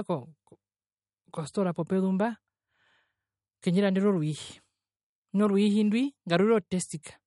kostora popezu mba, kendjirandere oruihi, nu oruihi ndwi ngarurire o tastic,